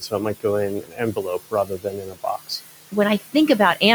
so it might go in an envelope rather than in a box when I think about